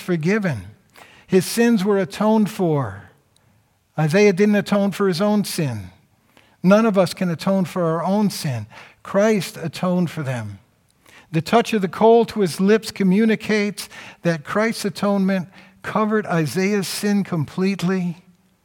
forgiven, his sins were atoned for. Isaiah didn't atone for his own sin. None of us can atone for our own sin. Christ atoned for them. The touch of the coal to his lips communicates that Christ's atonement covered Isaiah's sin completely,